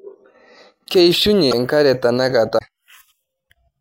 Keishunye enkare tenakata